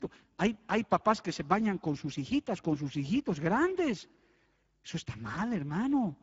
Hay, hay papás que se bañan con sus hijitas, con sus hijitos grandes. Eso está mal, hermano.